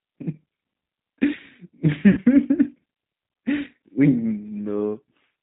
Uy, no.